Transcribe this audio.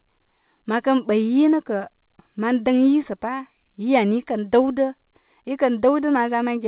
mə kən ɓəy yi nə kə', mə də yi sə pa. Yi ani i kən dəwdə, i kən dəwdə ma za ma